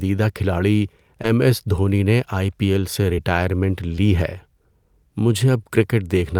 کھلاڑی M S Dhoni نے I P L سے ریٹائرمنٹ لی ہے، مجھے اب کرکٹ دیکھنا